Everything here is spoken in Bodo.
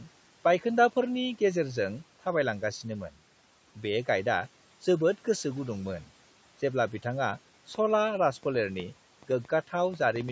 बायखोन्दाफोरनि गेजेरजों थाबायलांगासिनोमोन, बे गाइडआ जोबोद गोसो गुदुंमोन जेब्ला बिथाङा च'ला राजफोलेरनि गोग्गाथाव जारिमिननि